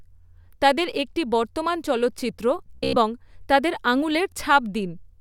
তাদের একটি বর্তমান চলচ্চিত্র এবং তাদের আঙুলের ছাপ দিন।